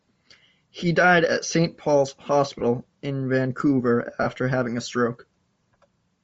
He died at Saint Paul's Hospital in Vancouver after having a stroke.